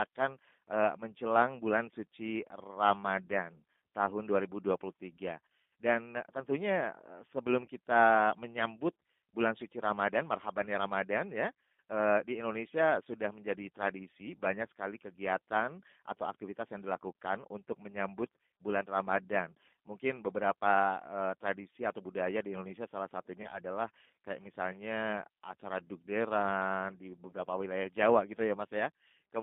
akan e, menjelang bulan suci Ramadan tahun 2023. Dan tentunya eh, sebelum kita menyambut bulan suci Ramadan, marhabannya Ramadan ya, eh, di Indonesia sudah menjadi tradisi banyak sekali kegiatan atau aktivitas yang dilakukan untuk menyambut bulan Ramadan. Mungkin beberapa uh, tradisi atau budaya di Indonesia salah satunya adalah kayak misalnya acara dukderan di beberapa wilayah Jawa gitu ya Mas ya.